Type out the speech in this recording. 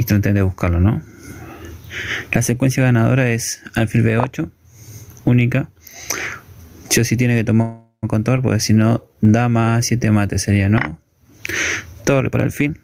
traten de buscarlo, ¿no? La secuencia ganadora es alfil b8, única. Yo sí tiene que tomar con torre, porque si no, dama a7 mate sería, ¿no? Torre por alfil,